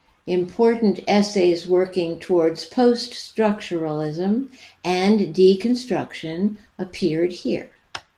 Important essays working towards post-structuralism and deconstruction appeared here.